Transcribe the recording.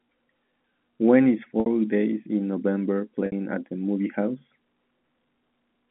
When is Four Days in November playing at the movie house?